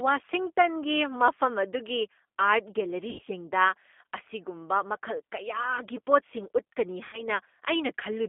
ꯋꯥꯁꯤꯡꯇꯟꯒꯤ ꯃꯐꯝ ꯑꯗꯨꯒꯤ ꯑꯥꯔꯠ ꯒꯦꯜꯂꯤꯔꯤꯁꯤꯡꯗ ꯑꯁꯤꯒꯨꯝꯕ ꯃꯈꯜ ꯀꯌꯥꯒꯤ ꯄꯣꯠꯁꯤꯡ ꯎꯠꯀꯅꯤ ꯍꯥꯏꯅ ꯑꯩꯅ ꯈꯜꯂꯨꯗꯦ꯫